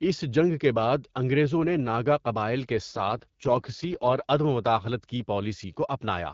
اس جنگ کے بعد انگریزوں نے ناگا قبائل کے ساتھ چوکسی اور عدم مداخلت کی پالیسی کو اپنایا۔